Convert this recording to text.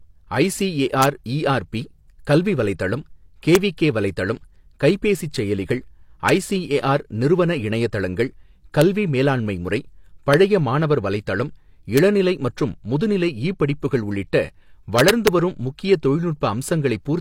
ICAR ERP, கல்வி வலைதளம், KVK வலைதளம், கைபேசிச் செயலிகள், ஐசிஏஆர் நிறுவன இணையதளங்கள், கல்வி மேலாண்மை முறை, பழைய மாணவர் வலைதளம், இளநிலை மற்றும் முதுநிலை இ படிப்புகள் உள்ளிட்ட வளர்ந்து வரும் முக்கிய தகவல் தொழில்நுட்ப அம்சங்களைப்